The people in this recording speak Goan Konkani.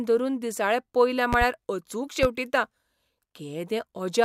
धरून दिसाळें पयल्या माळ्यार अचूक शेंवटीता . केदें अजाप